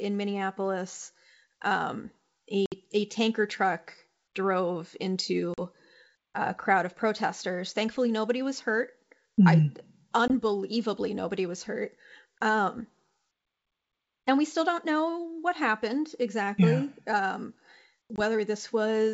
in Minneapolis, um, a, a tanker truck drove into a crowd of protesters. Thankfully, nobody was hurt. Mm-hmm. I, unbelievably, nobody was hurt. Um, and we still don't know what happened exactly. Yeah. Um, whether this was